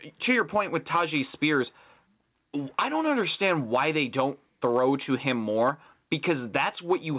to your point with Tyjae Spears, I don't understand why they don't throw to him more because that's what you